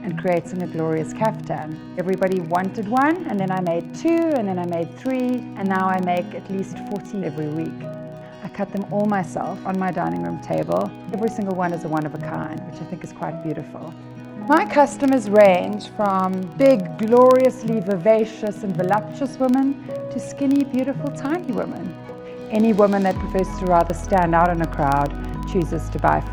and creating a glorious kaftan. Everybody wanted one and then I made two and then I made three and now I make at least 40 every week. I cut them all myself on my dining room table. Every single one is a one of a kind, which I think is quite beautiful. My customers range from big, gloriously vivacious and voluptuous women to skinny, beautiful, tiny women. Any woman that prefers to rather stand out in a crowd chooses to buy